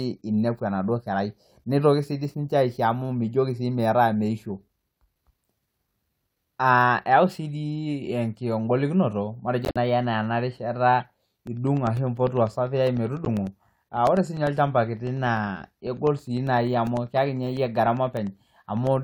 einiapu enaduo kerai, neitoki sii ninche aisho amu mijoki sii metaa meisho. Eyau sii engolikinoto matejo nai anaa ena rishata idung' ake ashu impotu osaveyai metudung'o, ore sii ninye olchamba kiti naa egol sii nai amu kieki naii ninye iyie garama openy amu